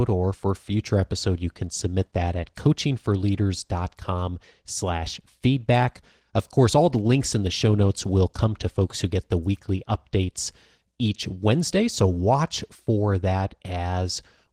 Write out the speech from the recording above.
or for future episode, you can submit that at coachingforleaders.com slash feedback. Of course, all the links in the show notes will come to folks who get the weekly updates each Wednesday, so watch for that as